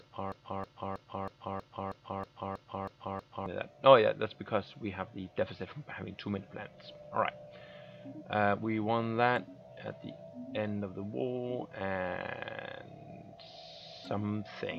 me that. Oh yeah, that's because we have the deficit from having too many plants. Alright. Uh, we won that at the end of the war and something,